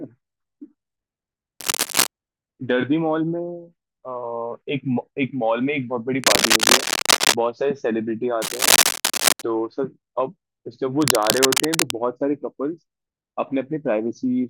derby mall में अ, एक म- एक मॉल में एक बहुत बड़ी पार्टी होती है बहुत सारे सेलिब्रिटी आते हैं तो सर अब जब वो जा रहे होते हैं तो बहुत सारे कपल्स अपने अपने प्राइवेसी